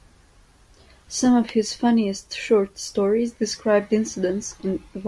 Some of his funniest short stories described incidents involving